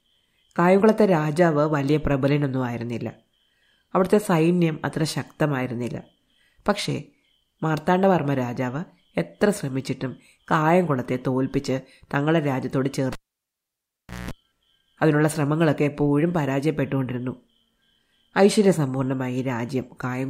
കായംകുളത്തെ രാജാവ് വലിയ പ്രബലനൊന്നും ആയിരുന്നില്ല അവിടുത്തെ സൈന്യം അത്ര ശക്തമായിരുന്നില്ല പക്ഷേ മാർത്താണ്ഡവർമ്മ രാജാവ് എത്ര ശ്രമിച്ചിട്ടും കായംകുളത്തെ തോൽപ്പിച്ച് തങ്ങളുടെ രാജ്യത്തോട് ചേർത്ത് അതിനുള്ള ശ്രമങ്ങളൊക്കെ എപ്പോഴും പരാജയപ്പെട്ടുകൊണ്ടിരുന്നു സമ്പൂർണമായ ഈ രാജ്യം കായംകുളം